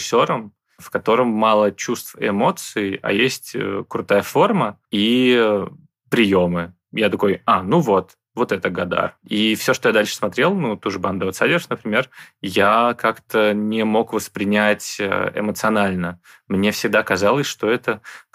режиссером, в котором мало чувств и эмоций, а есть э, крутая форма и э, приемы. Я такой, а, ну вот, вот это года. И все, что я дальше смотрел, ну, ту же «Банду аутсайдеров», например, я как-то не мог воспринять э, эмоционально. Мне всегда казалось, что это